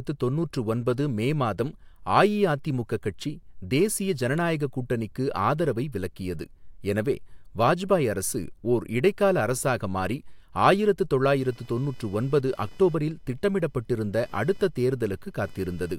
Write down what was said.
தொண்ணூற்று ஒன்பது மே மாதம் அஇஅதிமுக கட்சி தேசிய ஜனநாயகக் கூட்டணிக்கு ஆதரவை விலக்கியது, எனவே வாஜ்பாய் அரசு ஓர் இடைக்கால அரசாக மாறி ஆயிரத்து தொள்ளாயிரத்து தொண்ணூற்று ஒன்பது அக்டோபரில் திட்டமிடப்பட்டிருந்த அடுத்த தேர்தலுக்குக் காத்திருந்தது.